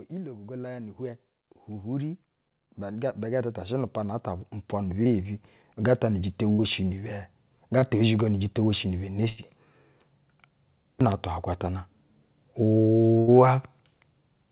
o’ilogogo la ya ni-ihwɛ, uhwari, ibɛ gefɛtɛ shɛ nu-upiana ata bu umpwa ni bɛ yebi, gɛtɛ ni jitɛ woshi ni bɛ, gɛtɛ oo shigo nu-ujita woshi ni be neshi na atwa-agwatana uwa